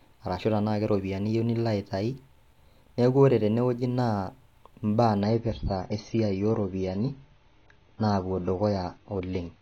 arashu tenake iropiani iyou niloaitai neaku ore tenewueji naa imbaa naipirta esiai oropiani naapuo dukuya oleng'.